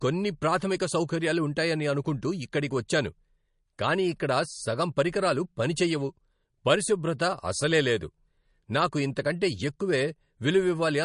కొన్ని ప్రాథమిక సౌకర్యాలు ఉంటాయని అనుకుంటూ ఇక్కడికి వచ్చాను, కానీ ఇక్కడ సగం పరికరాలు పనిచెయ్యవు, పరిశుభ్రత అసలే లేదు. నాకు ఇంతకంటే ఎక్కువే విలువివ్వాలి